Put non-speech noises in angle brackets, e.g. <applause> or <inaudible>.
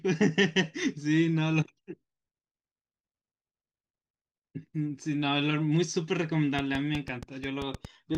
<laughs> Sí, no, Mm, Sí, no, lo- muy súper recomendable, a mí me encanta. Yo lo, yo